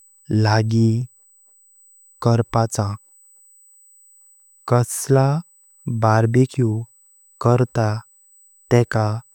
लागी करपाचा। कसला बार्बेक्यू करता तेका